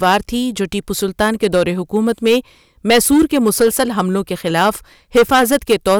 دیوار تھی جو ٹیپو سلطان کے دور حکومت میں میسور کے مسلسل حملوں کے خلاف حفاظت کے طور